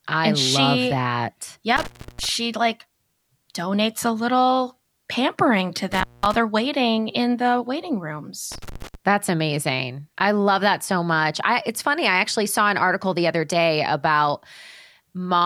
I and love she, that. Yep. She like donates a little pampering to they're waiting in the waiting rooms. That's amazing. I love that so much. I it's funny, I actually saw an article the other day about